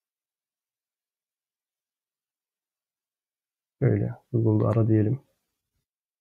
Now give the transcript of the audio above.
Böyle Google'da ara diyelim.